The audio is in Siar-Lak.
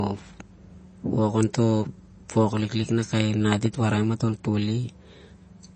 wuvur toh wok liklik na kai nanat dit warai matol toli,